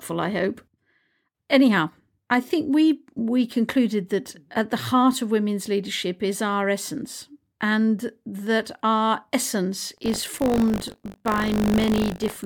I hope. Anyhow, I think we we concluded that at the heart of women's leadership is our essence, and that our essence is formed by many different